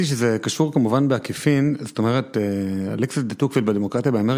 היא שזה קשור כמובן בעקיפין, זאת אומרת, אה, אלכסיס דה טוקוויל בדמוקרטיה באמריקה